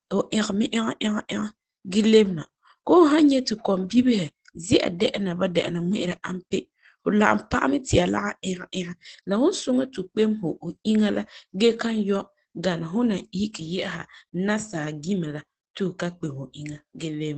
fu ɛgɛ mɛ ɛgɛ ɛgɛ gee lebe na koo fu san nyɛ ti kɔmbibesi zi'a dɛ'ɛna ba dɛ'ɛma zi'a ŋmɛ'ɛra ampe, fu lagum paɛ mɛ ti ya lagum ɛgɛ ɛgɛ ɛgɛ la wan suŋɛ ti fu kpemese fu inya la gee ma yɔ saŋa fu na isege yɛ'ɛsa nasaa gyime la ti fu ka kpemese fu inya la gee lebe